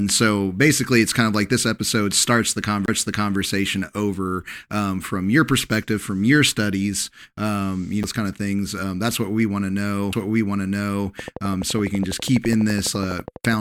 so basically, it's kind of like this episode starts the conversation over um, from your perspective, from your studies, um, you those kind of things. Um, that's what we want to know. Um, so we can just keep in this uh,